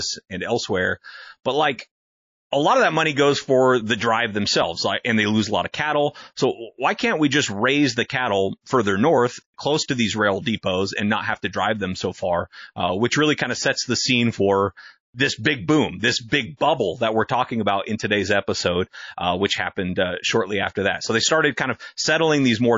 and elsewhere. But like a lot of that money goes for the drive themselves like, and they lose a lot of cattle. So why can't we just raise the cattle further north close to these rail depots and not have to drive them so far, uh, which really kind of sets the scene for this big boom, this big bubble that we're talking about in today's episode, uh, which happened uh, shortly after that. So they started kind of settling these more